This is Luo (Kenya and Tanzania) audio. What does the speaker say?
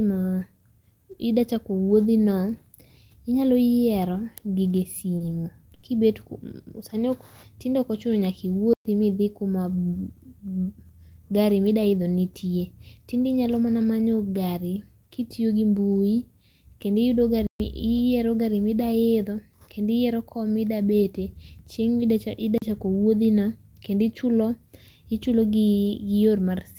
dhi)?)chako wuodhi no, inyalo yiero gigi e simu kibet, sani tinde ok ochuno mondo iwuothi midhi kuma gari midwa idho nitie. Tinde inyalo mana manyo gari kitiyo gi mbui, kendo iyudo gari, iyiero gari midwa idho kendo iyiero kom mida bete, chieng midwa chako chieng midwa idwa chako wuodhi no kendo ichulo gi yor mar